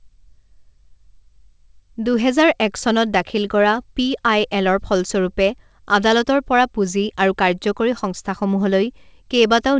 দুহেজাৰ এক চনত দাখিল কৰা পি আই এলৰ ফলস্বৰূপে আদালতৰ পৰা পুঁজি আৰু কাৰ্যকৰী সংস্থাসমূহলৈ কেইবাটাও